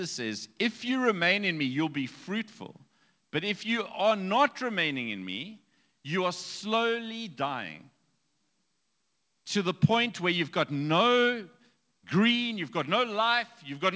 says, If you remain in me, you'll be fruitful. But if you are not remaining in me, you are slowly dying to the point where you've got no green, you've got no life, you've got